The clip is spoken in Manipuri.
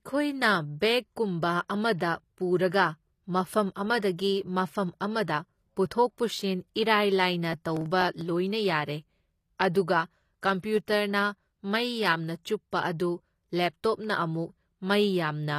ꯑꯩꯈꯣꯏꯅ ꯕꯦꯒ ꯀꯨꯝꯕ ꯑꯃꯗ ꯄꯨꯔꯒ ꯃꯐꯝ ꯑꯃꯗꯒꯤ ꯃꯐꯝ ꯑꯃꯗ ꯄꯨꯊꯣꯛ ꯄꯨꯁꯤꯟ ꯏꯔꯥꯏ ꯂꯥꯏꯅ ꯇꯧꯕ ꯂꯣꯏꯅ ꯌꯥꯔꯦ, ꯑꯗꯨꯒ ꯀꯝꯄ꯭ꯌꯨꯇꯔꯅ ꯃꯩ ꯌꯥꯝꯅ ꯆꯨꯞꯄ ꯑꯗꯨ ꯂꯦꯞꯇꯣꯞꯅ ꯑꯃꯨꯛ ꯃꯩ ꯌꯥꯝꯅ